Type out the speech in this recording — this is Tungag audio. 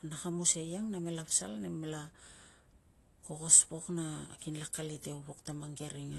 kamus eiang namela pasal nemla kokos pok na kinla akalit pok iau ta mang ke ring